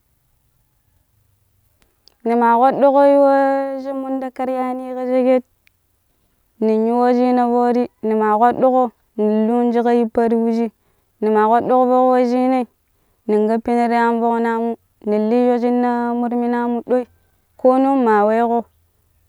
ne ma kbaddu ko we shinda karyani ka sheƙet ne yu we shina foori ne ma kɓaɗɗuko nen luu sheƙet ye pan ti wujii ne ma kɓaɗɗo foƙ wushi nan kapina ti anguwamu ni lu ya shinna minamu doi ko non ma weeƙo